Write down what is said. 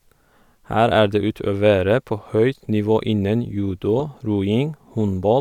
Her er det utøvere på høyt nivå innen judo, roing, håndball